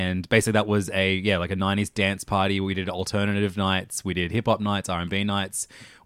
and basically that was a yeah like a 90s dance party we did alternative nights we did hip-hop nights r&b nights